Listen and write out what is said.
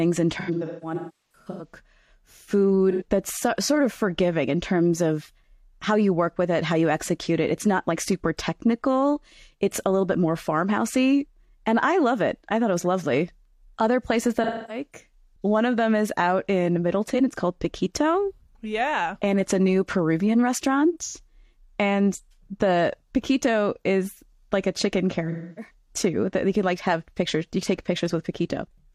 things in terms of wanting to cook food that's so, sort of forgiving in terms of how you work with it, how you execute it. It's not like super technical, it's a little bit more farmhousey. And I love it. I thought it was lovely. Other places that like, one of them is out in Middleton. It's called Paquito. Yeah. And it's a new Peruvian restaurant. And the Paquito is like a chicken character too that they could like have pictures. You take pictures with Paquito.